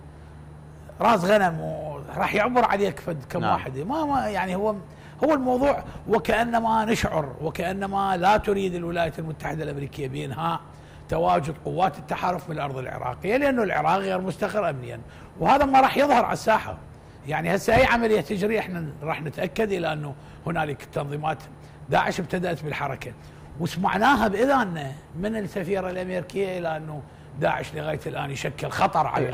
راس غنم وراح يعبر عليك فد كم نعم. واحد ما, ما يعني هو هو الموضوع وكأنما نشعر وكأنما لا تريد الولايات المتحدة الأمريكية بإنهاء تواجد قوات التحالف في الأرض العراقية لأنه العراق غير مستقر أمنيا وهذا ما راح يظهر على الساحة يعني هسه أي عملية تجري احنا راح نتأكد إلى أنه هنالك تنظيمات داعش ابتدأت بالحركة وسمعناها بإذاننا من السفيرة الأمريكية إلى أنه داعش لغاية الآن يشكل خطر على